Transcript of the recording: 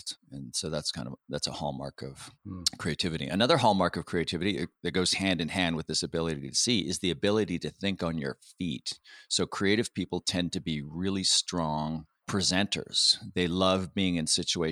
And so that's kind of that's a hallmark of mm. creativity. Another hallmark of creativity that goes hand in hand with this ability to see is the ability to think on your feet. So creative people tend to be really strong presenters. They love being in situations